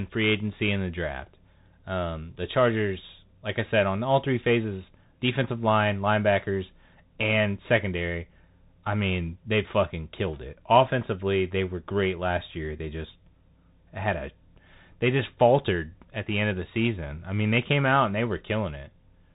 free agency and the draft. Um, the Chargers, like I said, on all three phases, defensive line, linebackers, and secondary. I mean, they fucking killed it. Offensively, they were great last year. They just had a they just faltered at the end of the season. I mean, they came out and they were killing it.